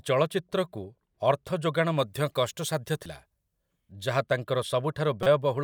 ଚଳଚ୍ଚିତ୍ରକୁ ଅର୍ଥ ଯୋଗାଣ ମଧ୍ୟ କଷ୍ଟସାଧ୍ୟ ଥିଲା, ଯାହା ତାଙ୍କର ସବୁଠାରୁ ବ୍ୟୟବହୁଳ